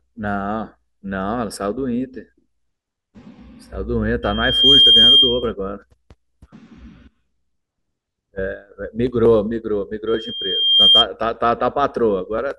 não, não, ela saiu do Inter, saiu do Inter, tá no iFood, tá ganhando dobro agora. É, é, migrou, migrou, migrou de empresa. Tá, tá, tá, tá, tá patroa, agora